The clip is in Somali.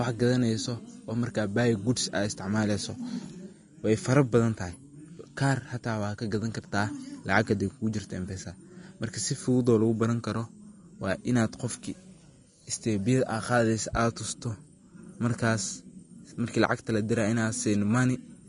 wax gadanayso oo marka buy goods ad istacmaalayso. Way farabadantahay. Kaar hata waa ka gadan kartaa lacag hadaay kugu jirto Mpesa. Marka, si fudud oo lugu baran karo waa inaad qofki stepyiida ad qaadayso aad tusto, markas markii lacagta la diray inaad send money